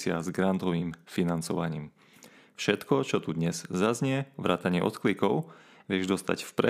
s grantovým financovaním. Všetko, čo tu dnes zaznie, vrátanie odklikov, vieš dostať v